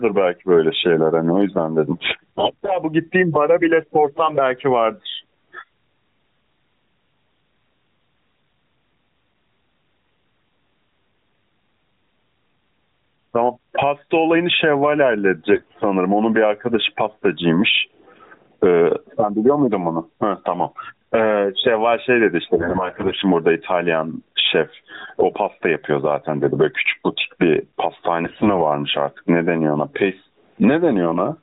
belki böyle şeyler. Hani o yüzden dedim. Hatta bu gittiğim bara bile sorsam belki vardır. Tamam. Pasta olayını Şevval halledecekti sanırım. Onun bir arkadaşı pastacıymış. Ee, sen biliyor muydun bunu? Hı, tamam. Ee, Şevval şey dedi işte benim arkadaşım burada İtalyan şef. O pasta yapıyor zaten dedi. Böyle küçük butik bir pastanesi mi varmış artık? Ne deniyor ona? Pes... Ne deniyor ona?